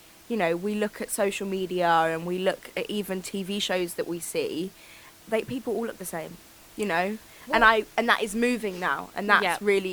you know, we look at social media and we look at even TV shows that we see, they people all look the same, you know? Well, and I and that is moving now and that's yeah. really